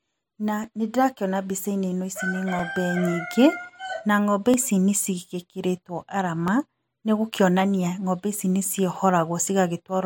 na nĩndĩrakiona mbica-inĩ ĩno nĩ ng'ombe nyingĩ, na ng'ombe ici nĩcigĩkirirwo arama, nĩgũkionania ng'ombe ici nĩciohoragwo cigagĩtwarwo